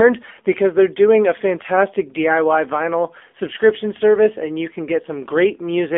because they're doing a fantastic DIY vinyl subscription service, and you can get some great music